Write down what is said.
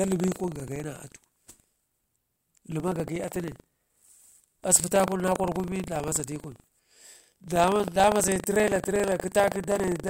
ɗallumikun gagai naatu luma gagai atune asibitakun na kwar kun bin nen da masa dikun damasayi tirela tirela gə taki danni da